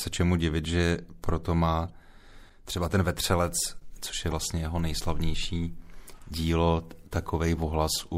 se čemu divit, že proto má třeba ten vetřelec, což je vlastně jeho nejslavnější dílo, takovej ohlas